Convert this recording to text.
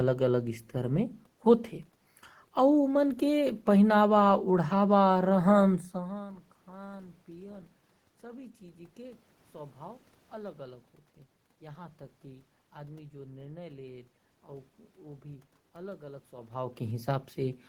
विकास म धियान दे